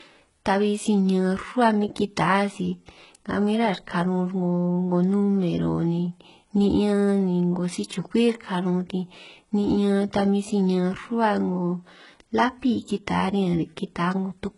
tabi si ñaan rruhua mi si kita si a min rá re' karun re' 'ngo si-numero ni, ni'ñan ni 'ngo si chukwi' karun' ni ni'ñan ta min si ñaan rruhua 'ngo lápi kita riñan 'ngo